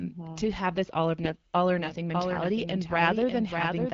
to have this all or no- all or nothing mentality. And rather than having